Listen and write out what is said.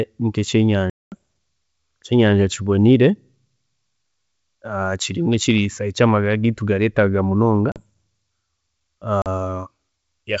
ni nk'ekyenyanja, ekyenyanja kiboniire kiine ekiriisa eki amagara geitu garetaaga munonga,